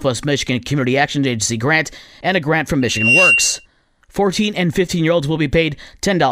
Southwest Michigan Community Action Agency grant and a grant from Michigan Works. 14 and 15 year olds will be paid $10